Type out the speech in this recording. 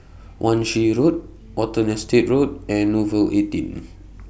Wan Shih Road Watten Estate Road and Nouvel eighteen